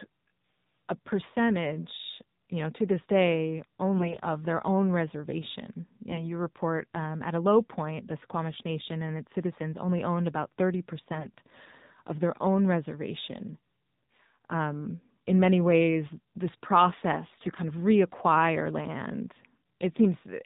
a percentage, you know, to this day only of their own reservation. You, know, you report um, at a low point, the Suquamish Nation and its citizens only owned about 30% of their own reservation. Um, in many ways, this process to kind of reacquire land it seems